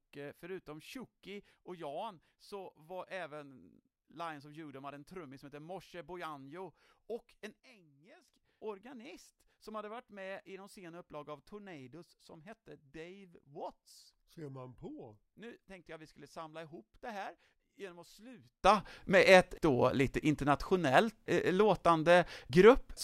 eh, förutom Chucky och Jan så var även Lions of Judah hade en trummis som hette Moshe Bojanjo och en engelsk organist som hade varit med i någon sen upplaga av Tornados som hette Dave Watts. Ser man på? Nu tänkte jag att vi skulle samla ihop det här genom att sluta med ett då lite internationellt eh, låtande grupp